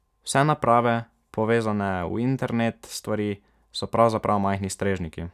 Vse naprave, povezane v internet stvari, so pravzaprav majhni strežniki.